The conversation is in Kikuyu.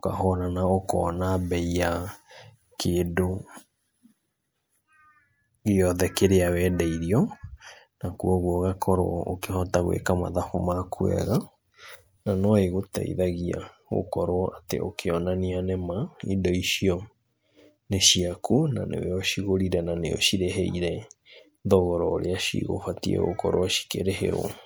kahora na ũkona mbei ya kĩndũ gĩothe kĩrĩa wendeirio, na kogwo ũgakorwo ũgĩkorwo ũkĩhota gwĩka mathabu maku wega, na no ĩgũteithagia gũkorwo atĩ ũkĩonania nĩma, indo icio nĩciaku, na nĩwe ũcigũrire na nĩ ũcirĩhĩire, thogora ũrĩa cigũbatiĩ gũkorwo cikĩrĩhĩrwo.